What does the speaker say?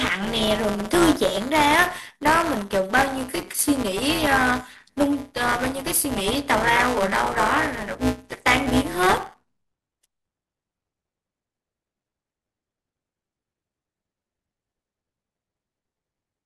thẳng nè Rồi mình thư giãn ra á Đó mình kiểu bao nhiêu cái suy nghĩ uh, lung ờ, Bao nhiêu cái suy nghĩ tào lao ở đâu đó là nó tan biến hết